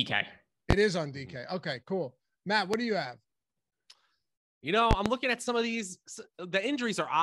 DK. It is on DK. Okay, cool. Matt, what do you have? You know, I'm looking at some of these. The injuries are